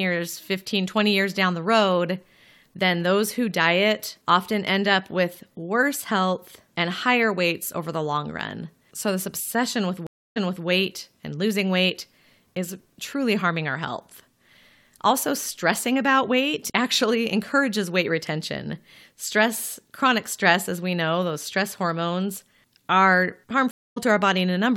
years, 15, 20 years down the road, then those who diet often end up with worse health and higher weights over the long run. So, this obsession with weight and losing weight is truly harming our health. Also, stressing about weight actually encourages weight retention. Stress, chronic stress, as we know, those stress hormones are harmful to our body in a number